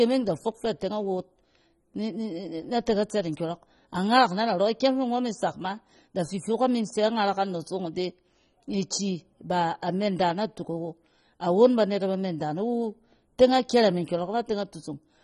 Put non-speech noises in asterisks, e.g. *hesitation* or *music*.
shiming da fok fa teng a woot ne *hesitation* na teng a tsɛt nkyͻrͻk. A ngarak na narͻ, ikyɛng fi ngͻn mi sak ma da fi fok ami tsɛ ngarak a nosong ide. Ici ba a menda natuk awo, awon banet nɛ ba menda ni wu teng a kyɛrɛm nkyͻrͻk na teng na tusung,